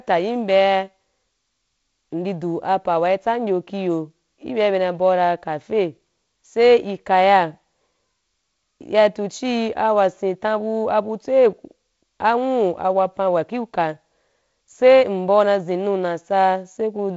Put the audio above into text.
tayin abyea indi du apa wa ki tsan yo ki yo, ki bya be na ri bau dan ranan gizo sai i kaya’a ya tu chii wa sen tan bu abu tsoi anwu wapan wa ki uka sai mbau na zen anu nasar sai ku